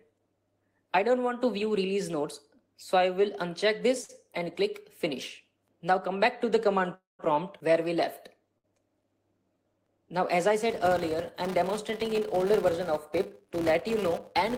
I don't want to view release notes, so I will uncheck this and click finish. Now come back to the command prompt where we left. Now as I said earlier, I'm demonstrating in older version of pip to let you know and confirm that